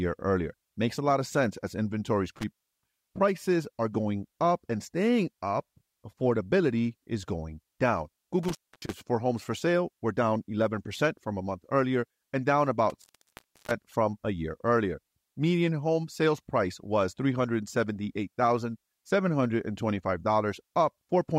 year earlier. Makes a lot of sense as inventory is prices are going up and staying up affordability is going down. Google for homes for sale were down 11% from a month earlier and down about from a year earlier. Median home sales price was $378,725, up